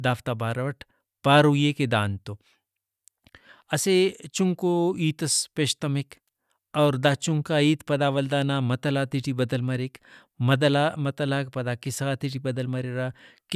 دافتا باروٹ پاروئی اے کہ دا انت او۔ اسہ چُھنکو ہیتس پیشتمک اور دا ہیت چُھنکا پدا ولدانا متلاتے ٹی بدل مریک۔ مدلامتلاک پدا قصہ غاتے ٹی بدل مریرہ